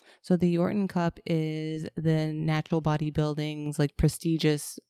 So the Yorton Cup is the natural bodybuilding's like prestigious